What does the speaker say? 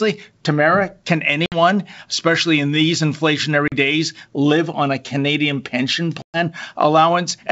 Tamara, can anyone, especially in these inflationary days, live on a Canadian pension plan allowance?